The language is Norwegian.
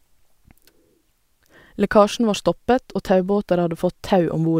Lekkasjen var stoppet og taubåter hadde fått tau om bord